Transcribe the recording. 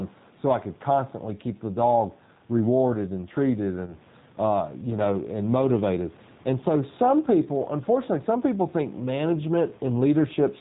so I could constantly keep the dog rewarded and treated and uh, you know, and motivated. And so some people, unfortunately, some people think management and leadership's